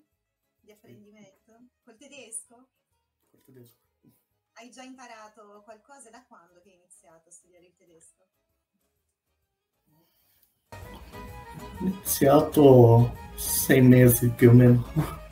di apprendimento? Col tedesco? Col tedesco. Hai già imparato qualcosa? Da quando che hai iniziato a studiare il tedesco? Ho iniziato sei mesi più o meno,